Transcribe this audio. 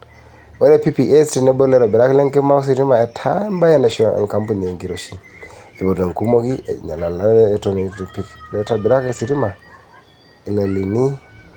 Ore PPAs tenebo laitobirak le nkima o sitima etaa embaye naisho enkampuni enkiroshi, ipotu enkumoki enye elaare eton eitu epik laitobirak ositima ilainini